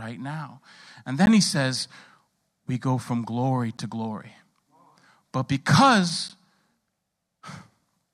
right now and then he says we go from glory to glory but because